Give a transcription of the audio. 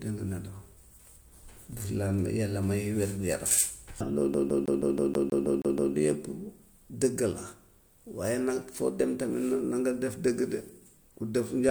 danga nelaw, daf lay ma- yàlla maye wér-gu-yaram. Xam loolu yëpp dëgg la waaye nag foo dem tamit na na nga def dëgg de, ku def